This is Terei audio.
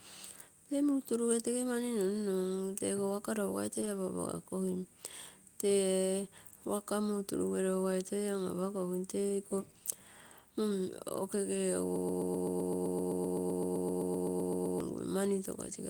turuge mani munnum tego waka tee lougai toi an-apakagogim. Tee waka nim turuge toi lougou an-apakogimo tee iko okege tuntungu, mani tokasigai